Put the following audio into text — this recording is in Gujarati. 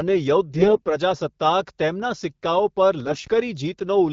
અને યૌધ્ય પ્રજાસત્તાક તેમના સિક્કાઓ પર લશ્કરી જીતનો